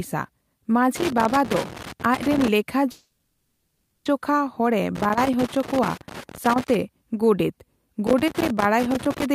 ᱾ᱢᱟᱺᱡᱷᱤ ᱵᱟᱵᱟ ᱫᱚ ᱟᱡ ᱨᱮᱱ ᱞᱮᱠᱷᱟ ᱡᱚᱠᱷᱟ ᱦᱚᱲᱮ ᱵᱟᱲᱟᱭ ᱦᱚᱪᱚ ᱠᱚᱣᱟ ᱥᱣᱛᱮ ᱜᱚᱰᱮᱛ ᱾ ᱜᱚᱰᱮᱛ ᱮ ᱵᱟᱲᱟᱭ ᱦᱚᱪᱚ ᱠᱮᱫᱮᱭᱟ